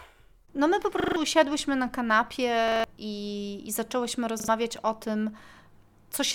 No my po prostu usiadłyśmy na kanapie i, i zaczęłyśmy rozmawiać o tym, co się